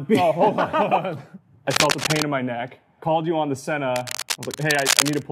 bee! Oh, hold on. I felt a pain in my neck. Called you on the Sena. I was like, hey, I, I need to pull